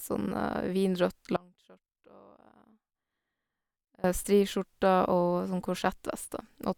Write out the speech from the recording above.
sånn vinrødt striskjorte og sånn korsettvest, da, og